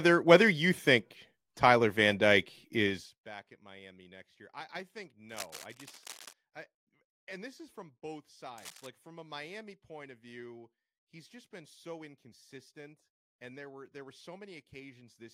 whether you think Tyler Van Dyke is back at Miami next year. I, I think no. I just I and this is from both sides. Like from a Miami point of view, he's just been so inconsistent. And there were there were so many occasions this